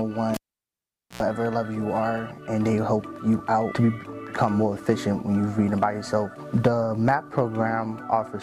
on one, whatever level you are, and they help you out to be become more efficient when you're reading by yourself. The MAP program offers